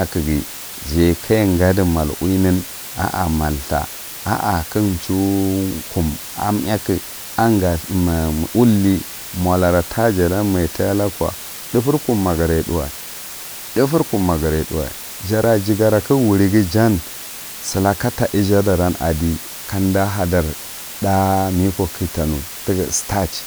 ghi jaye ka dagudi mal uwinan a. a, mal thuh kagu chuw kum ayheku c anga ulli molara tajaɗan maja tai alamgu ko thufe kum ma gathay thuwa, thufar kum ma gahuy, thuwa, jara jagara kagu wurighi jan silaka ta ijaɗaran idi kam ɗa ha ɗar tha, me ko kitanu tige stach